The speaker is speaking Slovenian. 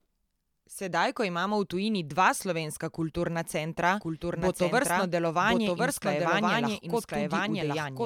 Sedaj, ko imamo v tujini dva slovenska kulturna centra, bo tovrstno delovanje in usklajevanje lahko tudi udejanjeno.